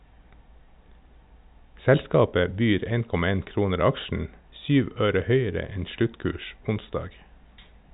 Selskapet byr 1,1 kroner aksjen, syv øre høyere enn sluttkurs onsdag.